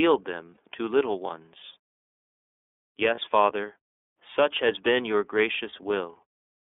revealed them to little ones. Yes, Father, such has been your gracious will.